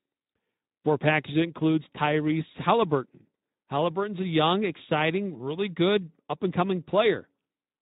for a package that includes Tyrese Haliburton. Haliburton's a young, exciting, really good up and coming player.